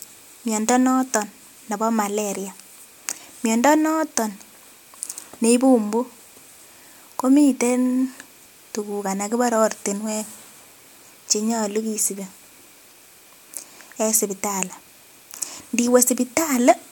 miondo noton nebo Maleria, miondo noton neibu mbu komiten tuguk anan kibore ortinuek chenyolu kisubi en sipitali, ndiwe sipitali